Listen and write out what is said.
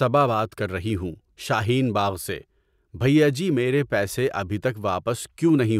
صبا بات کر رہی ہوں شاہین باغ سے، بھیا جی میرے پیسے ابھی تک واپس کیوں نہیں